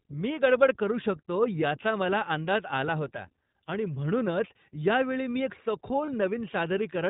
मी गडबड करू शकतो याचा मला अंदाज आला होता आणि म्हणूनच यावेळी मी एक सखोल नवीन सादरीकरण